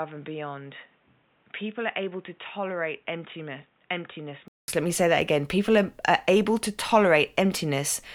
and beyond, people are able to tolerate emptiness emptiness more. So let me say that again. People are, are able to tolerate emptiness